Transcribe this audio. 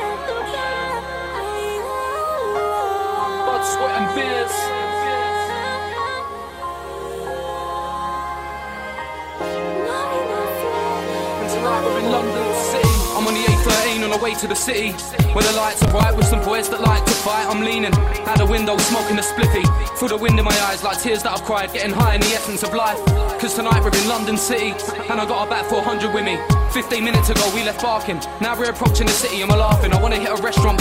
Blood, sweat and beers. in London City. I'm on the 13 on the way to the city. Where the lights are bright with some boys that like to fight. I'm leaning out the window, smoking a spliffy. Through the wind in my eyes, like tears that I've cried. Getting high in the essence of life. Cause tonight we're in London City. And I got about 400 with me. 15 minutes ago we left Barking. Now we're approaching the city and we're laughing. I wanna hit a restaurant